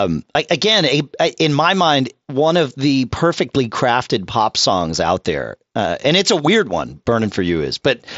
I, again, a, a, in my mind, one of the perfectly crafted pop songs out there, uh, and it's a weird one. "Burning for You" is, but